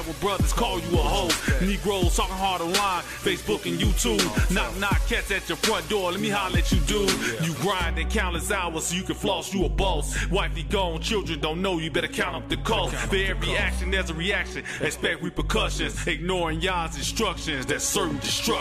with brothers, call you a hoe. Negroes talking hard online, Facebook and YouTube. Knock knock cats at your front door. Let me holler at you, dude. You grinding countless hours so you can floss, you a boss. Wifey gone, children don't know, you better count up the cost. For every action, there's a reaction. Expect repercussions. Ignoring y'all's instructions, that's certain destruction.